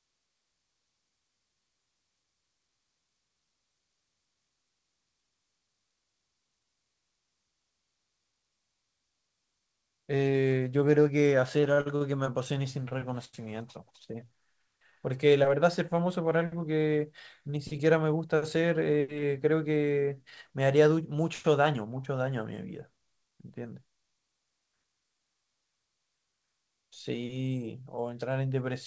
Eh, yo creo que hacer algo que me apasione sin reconocimiento. Porque la verdad ser famoso por algo que ni siquiera me gusta hacer, eh, creo que me haría du- mucho daño, mucho daño a mi vida. ¿Entiendes? Sí, o entrar en